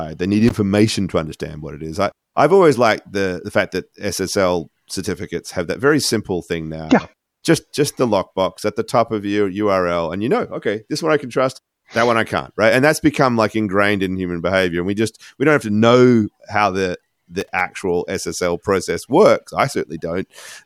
they need information to understand what it is. I I've always liked the the fact that SSL certificates have that very simple thing now. Yeah. Just just the lockbox at the top of your URL, and you know, okay, this one I can trust that one I can't, right? And that's become like ingrained in human behavior. And we just we don't have to know how the the actual SSL process works. I certainly don't.